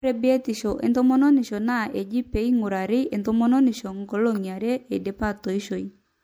ore biotishu etomononishu naa eji pee eing'urari entomononi nkolong'i are eidipa atoisho